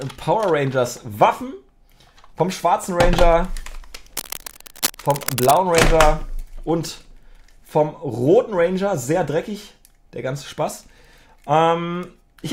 Power Rangers Waffen. Vom schwarzen Ranger, vom blauen Ranger und vom roten Ranger. Sehr dreckig, der ganze Spaß. Ähm, ich